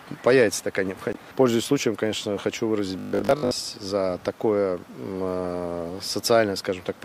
появится такая необходимость. Пользуясь случаем, конечно, хочу выразить благодарность за такое э, социальное, скажем так,